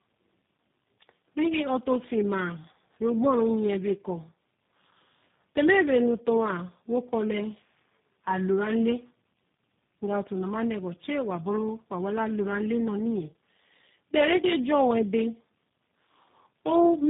re ki altor fii māa, ru ogboru yen be ko̱o tta be̱e be no dorwaa̱ wōo kur nne lo-ra tēe ēe gā attor lāa nnna wāa bu ru, wāā wala lora lēe yor, than re ke jon wen bēē,